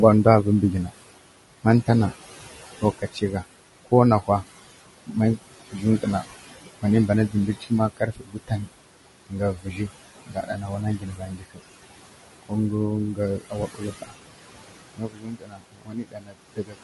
wa mdwa vǝ mbǝ ghi na ma nǝnta na lokaci gha ko nawha ma vǝzjuwtǝ na wani mbani dzimblu chǝghǝma karfe gutani nga vizji nǝgha zǝma ɗana wana ngyi nǝgha njihi ko nga awa ɓughǝ ɦaa ma vǝzjuntǝna wani ɗana daga